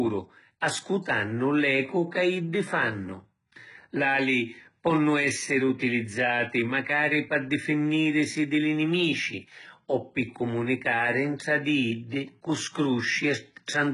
ascutannu l’ecu ca iddi fannu. L’ali ponnu essiri utilizzati macari p’addifinnirisi di li nimici o pi cumunicari ntra di iddi cu scrusci e